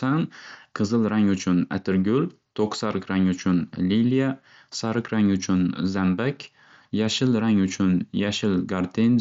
bo'lsam qizil rang uchun atirgul to'q sariq rang uchun sariq rang uchun yashil rang uchun yashil